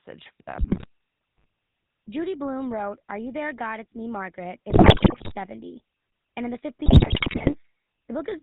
passage for them. Judy Blume wrote, Are You There, God? It's Me, Margaret, in 1970. And in the 50 years since, the book has